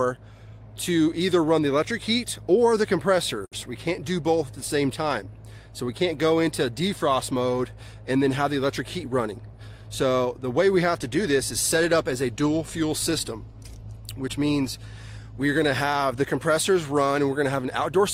to either run the electric heat or the compressors. We can't do both at the same time. So we can't go into defrost mode and then have the electric heat running. So the way we have to do this is set it up as a dual fuel system, which means we're gonna have the compressors run and we're gonna have an outdoor